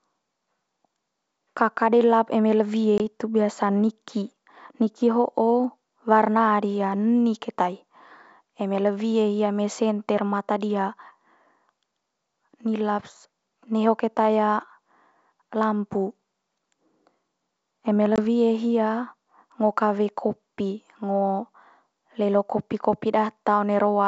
kaka delap eme le wie itu biasa'n niki. Niki ho'o warna diha neni keta i. Eme le wie hia me senter mata diha. Lelap's neho keta lampu. Eme le wie hia ngo kawe kopi ngo lelo kopi kopi data one roas,